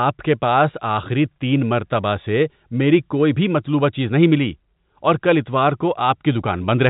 آپ کے پاس آخری تین مرتبہ سے میری کوئی بھی مطلوبہ چیز نہیں ملی اور کل اتوار کو آپ کی دکان بند